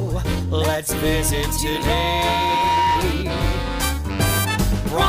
Let's visit today.